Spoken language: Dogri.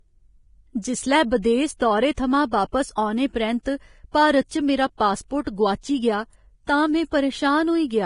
जिसलै बदेस दौरे थमां बापस औने परैंत्त भारत च मेरा पासपोर्ट गोआची गेआ तां में परेशान होई गेआ।